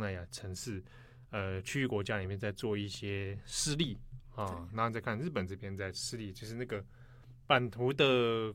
南亚城市、呃区域国家里面在做一些试力啊，那再看日本这边在试力，就是那个版图的